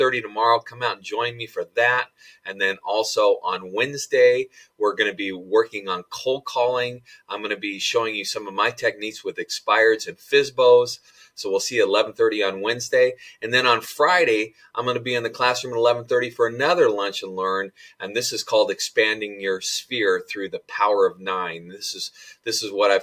tomorrow, come out and join me for that. And then also on Wednesday, we're going to be working on cold calling. I'm going to be showing you some of my techniques with expireds and FISBOs. So we'll see 11:30 on Wednesday, and then on Friday I'm going to be in the classroom at 11:30 for another lunch and learn, and this is called expanding your sphere through the power of nine. This is this is what I've